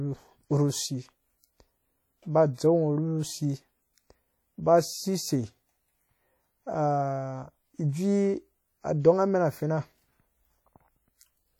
ru si ba dzeu ngho rusi ba sisei eh ijui a dongha men fina